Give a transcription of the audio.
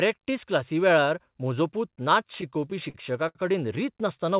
practice क्लासीवेळार म्हजो पुत नाच शिकोवपी शिक्षकाकडेन रीत नासतना